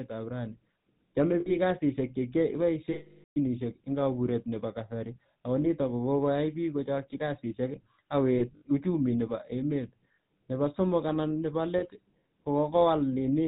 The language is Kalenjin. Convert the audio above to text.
emetab raini chomei biik kasishek chekiboishe mashinishek eng' kaburet nebo kasari ako nito kokoyai biko kochokchi kasishek akoet uchumi nebo emet nebo let kokokowal